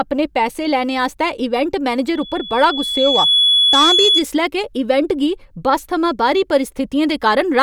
अपने पैसे लैने आस्तै इवेंट मैनेजर उप्पर बड़ा गुस्से होआ, तां बी जिसलै के इवेंट गी बस थमां बाह्‌री परिस्थितियें दे कारण